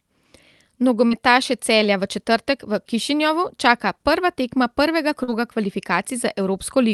Nogometaše Celja v četrtek v Kišinjovu čaka prva tekma prvega kroga kvalifikacij za Evropsko